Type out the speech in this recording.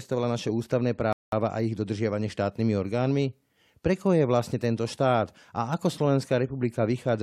otestovala naše ústavné práva a ich dodržiavanie štátnymi orgánmi? pre koho je vlastne tento štát a ako Slovenská republika vychádza